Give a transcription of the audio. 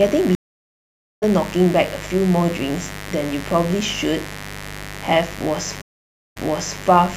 getting knocking back A few more drinks than you probably should have was far